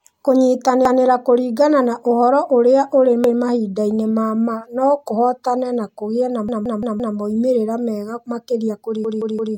Kũnyitanĩra kũringana na ũhoro ũrĩa ũrĩ mahinda-inĩ ma ma no kũhotane na kũgĩe na moimĩrĩro mega makĩria